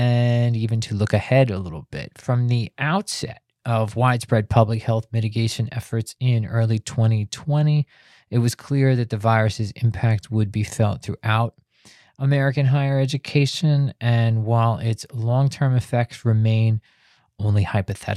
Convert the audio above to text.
and even to look ahead a little bit. From the outset, of widespread public health mitigation efforts in early 2020, it was clear that the virus's impact would be felt throughout American higher education. And while its long term effects remain only hypothetical